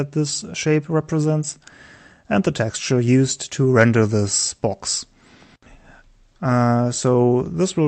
this shape represents, and the texture used to render this box. Uh, so this will